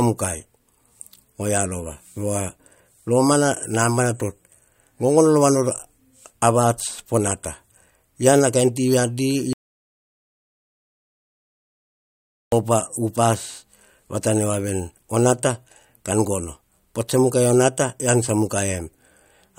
mukai. Ovia rova, pava romana nabana, to gogono rova nor avahots po nata. Ean a kain tiva ti, op a upas, vatanevoa veni. O ata kain gono, pa tso mukai o nata ean tsa mukai em.